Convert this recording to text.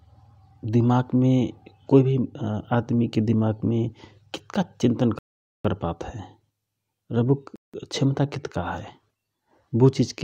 दिमागमे कोइ भि आदमिक दिमाग मे चिन्तन करपात हए र बुक क्षमता कितका हए बो चिजके